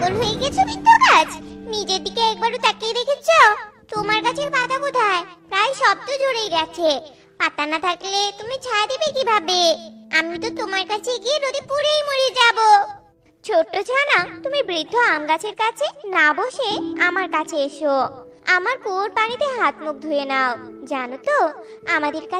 হয়ে গেছো বৃদ্ধ গাছ নিজের দিকে একবারও তাকিয়ে দেখেছ তোমার গাছের পাতা কোথায় প্রায় শব্দ জুড়ে গেছে পাতা না থাকলে তুমি ছায়া দিবে কিভাবে আমি তো তোমার কাছে গিয়ে রোদে পুড়েই মরে যাব ছোট্ট ছানা তুমি বৃদ্ধ আম গাছের কাছে না বসে আমার কাছে এসো আমার কুয়োর পানিতে হাত মুখ ধুয়ে নাও জানো তো আমাদের